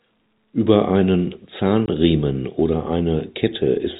Über einen Zahnriemen oder eine Kette ist